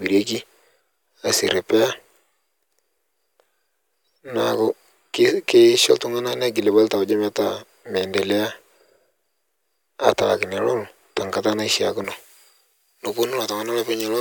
naitibireki asie repair naaku keishu ltungana negiil ltauja metaa mendelea atalak nia loon nkata naishakino neponu ltungana lopeny